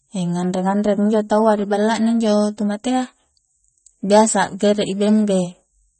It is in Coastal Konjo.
nganre-nganrei injo taua di balla na injo tu matea biasa a'gere i bembe